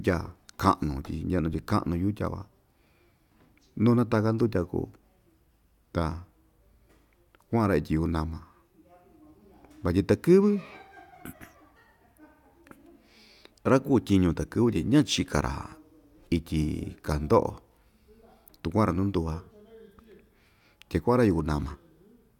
yutya ka'nu tyi ka'nu yutya van nuu nataka ndutya kuu ta kua'an‑ra ityi yukunama vatyi takɨ́vɨ ra‑kuu tyiñu takɨ́vɨ tyi ñachika‑ra ityi kahndo'o tu kua'an‑ra nunduva tyi kua'an‑ra yukunama.